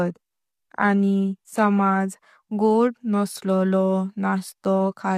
आनी समाज गूड नसलोलो नस्तो